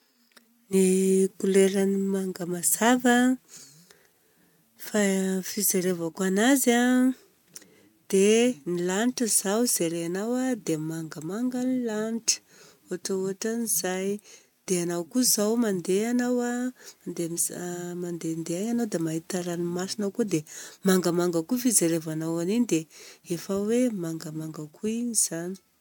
Ny koleran'ny manga mazava a fa fijerevako anazy a dia ny lanitra izao jerenao a, dia mangamanga ny lanitra. Ohatra ohatra an'izay dia ianao koa izao mandeha anao a, mandeha mizaha, mandehandeha agny anao dia mahita ranomasina koa dia mangamanga koa ny fijerevanao an'igny dia efa hoe mangamanga koa igny izany.